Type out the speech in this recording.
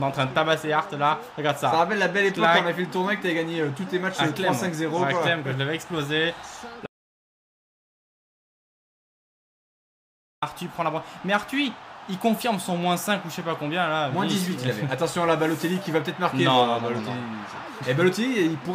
est en train de tabasser Art là. Regarde ça. Ça rappelle la belle étoile quand on avait fait le tournoi que t'avais gagné euh, tous tes matchs 3-5-0. Euh, je l'avais explosé. Là, prend la balle. Mais Arthui il confirme son moins 5 ou je sais pas combien là. Moins 18 il avait. Attention la Balotelli qui va peut-être marquer. Euh, non, Et Balotelli, il pourrait